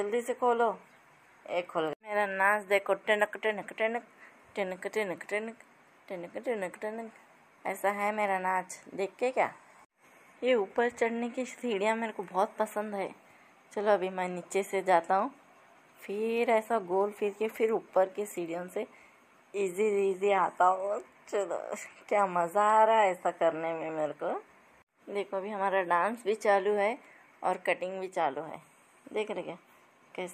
जल्दी से खोलो ए खोल मेरा नाच देखो टनक टनक टनक टनक टनक टनक टनक टनक टनक ऐसा है मेरा नाच देख के क्या ये ऊपर चढ़ने की सीढ़ियाँ मेरे को बहुत पसंद है चलो अभी मैं नीचे से जाता हूँ फिर ऐसा गोल फिर के फिर ऊपर की सीढ़ियों से इजी इजी आता हो चलो क्या मज़ा आ रहा है ऐसा करने में मेरे को देखो अभी हमारा डांस भी चालू है और कटिंग भी चालू है देख रहे क्या कैसा